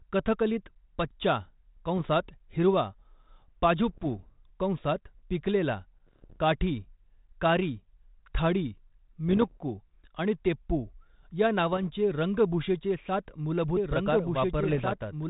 कथकलीत पच्चा कंसात हिरवा, पाझुप्पू कंसात पिकलेला, काठी, कारी, थाडी, मिनुक्कू आणि तेप्पू या नावांचे रंगभूषेचे सात मूलभूत प्रकार वापरले जातात.